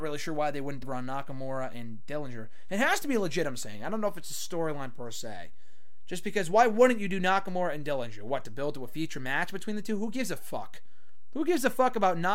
really sure why they wouldn't deliver on Nakamura and Dillinger. It has to be legit, I'm saying. I don't know if it's a storyline per se. Just because, why wouldn't you do Nakamura and Dillinger? What, to build to a future match between the two? Who gives a fuck? Who gives a fuck about